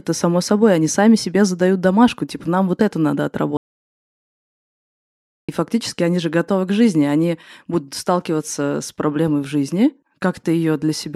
это само собой. Они сами себе задают домашку. Типа, нам вот это надо отработать. И фактически они же готовы к жизни. Они будут сталкиваться с проблемой в жизни, как-то ее для себя